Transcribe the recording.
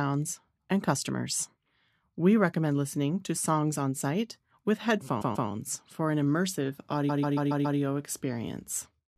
sounds, and customers. We recommend listening to Songs on Site with headphones for an immersive audio experience.